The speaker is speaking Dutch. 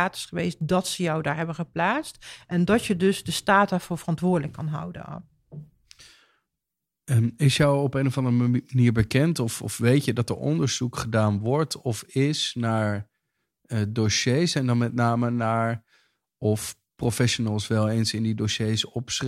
daad is geweest dat ze jou daar hebben geplaatst. En dat je dus de staat daarvoor verantwoordelijk kan houden. Um, is jou op een of andere manier bekend of, of weet je dat er onderzoek gedaan wordt of is naar eh, dossiers en dan met name naar of professionals wel eens in die dossiers